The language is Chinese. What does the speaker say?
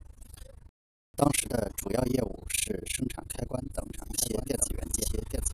当时的主要业务是生产开关等一些电子元件。